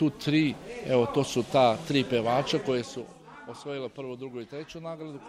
tri, evo to su ta tri pevača koje su osvojile prvo, drugo i treću nagradu,